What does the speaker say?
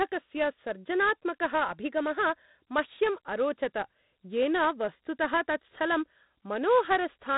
सर्जनात्मकः अभिगमः मह्यम् अरोचत, येन वस्तुतः तत्स्थलं मनोहरस्थानरूपेण